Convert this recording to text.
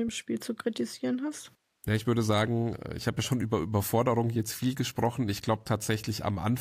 dem Spiel zu kritisieren hast? Ja, ich würde sagen, ich habe ja schon über Überforderung jetzt viel gesprochen. Ich glaube tatsächlich, am